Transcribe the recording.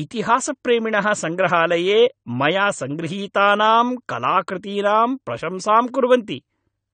इतिहासप्रेमिणः सङ्ग्रहालये मया सङ्गृहीतानाम् कलाकृतीनां प्रशंसां कुर्वन्ति